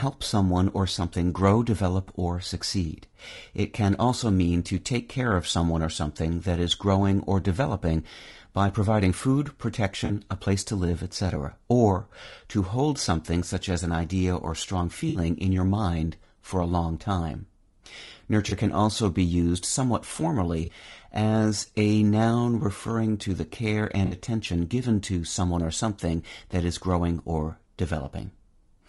help someone or something grow, develop, or succeed. It can also mean to take care of someone or something that is growing or developing by providing food, protection, a place to live, etc., or to hold something such as an idea or strong feeling in your mind for a long time. Nurture can also be used somewhat formally as a noun referring to the care and attention given to someone or something that is growing or developing.